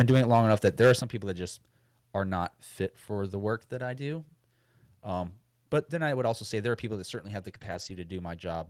been doing it long enough that there are some people that just are not fit for the work that I do. Um, but then I would also say there are people that certainly have the capacity to do my job,